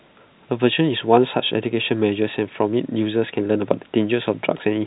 aversion is one such education measure and from IT users can learn about the dangers of drug and